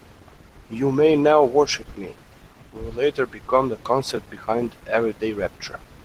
"You May Now Worship Me" would later become the concept behind "Everyday Rapture".